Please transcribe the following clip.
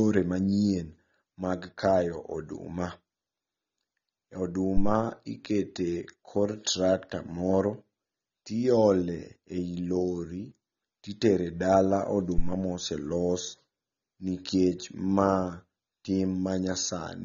yore manyien mag kayo oduma. Oduma ikete kor tractor moro tiole ei lorry titere dala oduma maoselos nikech ma tim manyasani.